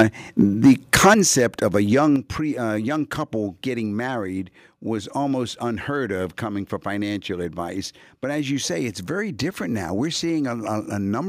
the concept of a young pre uh, young couple getting married was almost unheard of coming for financial advice. But as you say, it's very different now. We're seeing a, a, a number